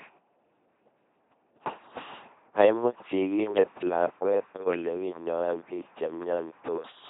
Kaimut sigindet lakwet olekinyoen biik chepnyansot